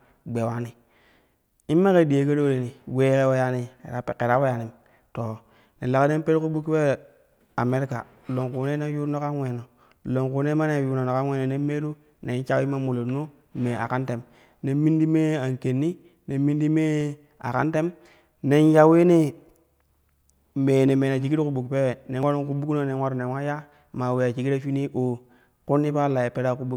gbe ulani, in make diyake ti po te ne ulee ta tileyanii ke ta aseyanim to ne leka nen per ku buk peewe america longkuunee nen yuuro ƙan uleno longkuunee mane yuunano kan ulene nen meen nen shawin mamolomno mee a kan ten nen min ti me an ƙenni nen min ti me a ƙan tem, nen ya uleene luee ne ena shigi ti ku buk peewe nen ularin ku bukno nen ulam yen on ya, maa uleya shigi ta shinii oo kuuni pa la ye pera ku buk